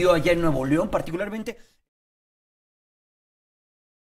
allá en Nuevo León, particularmente en el área conurbada, en la zona